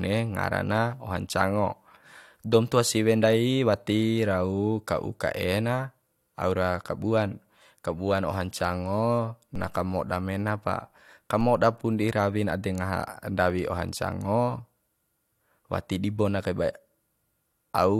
bune ngara na oha ncango doum tua siwe ndai wati rau ka u ka e na aura kabua na kabuan oha ncango na kamoda mena pa kamoda pun dirawin ade ngaha ndawi oha ncango wati di bona kai ba au